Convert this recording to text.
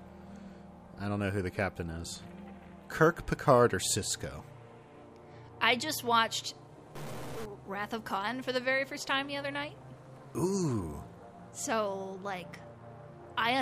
I don't know who the captain is. Kirk, Picard, or Sisko? I just watched Wrath of Khan for the very first time the other night. Ooh. So, like, I